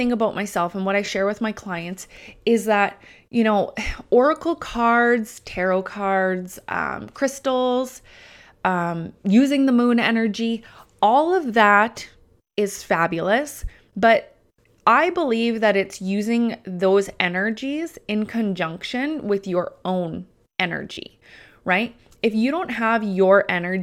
about myself and what I share with my clients, is that, you know, oracle cards, tarot cards, um, crystals, um, using the moon energy, all of that is fabulous. But I believe that it's using those energies in conjunction with your own energy, right? If you don't have your